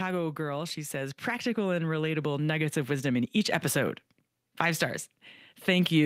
Chicago Girl. She says, practical and relatable nuggets of wisdom in each episode. Five stars. Thank